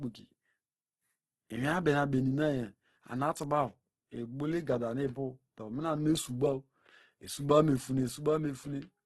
ikpoki inwi abeneabeninayo enatubaw ebol igadanu ibu dọ mina nu mesubaw. esubaw me funese